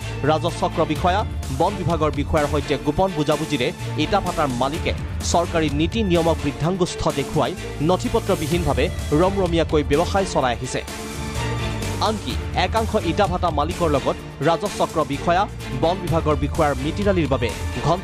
ৰাজচক্ৰ বিষয়া বন বিভাগৰ বিষয়াৰ সৈতে গোপন বুজাবুজিৰে ইটাভাটাৰ মালিকে চৰকাৰী নীতি নিয়মক বৃদ্ধাংগুষ্ঠ দেখুৱাই নথিপত্ৰবিহীনভাৱে ৰমৰমীয়াকৈ ব্যৱসায় চলাই আহিছে আনকি একাংশ ইটা ভাটা মালিকৰ লগত ৰাজচক্ৰ বিষয়া বন বিভাগৰ বিষয়াৰ মিতিৰালিৰ বাবে ঘণ্টাৰ